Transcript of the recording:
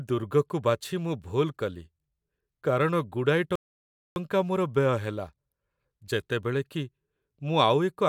ଦୁର୍ଗକୁ ବାଛି ମୁଁ ଭୁଲ୍ କଲି, କାରଣ ଗୁଡ଼ାଏ ଟଙ୍କା ମୋର ବ୍ୟୟ ହେଲା, ଯେତେବେଳେ କି ମୁଁ ଆଉ ଏକ